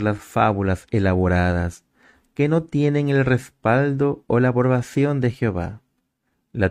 las fábulas elaboradas que no tienen el respaldo o la aprobación de Jehová. La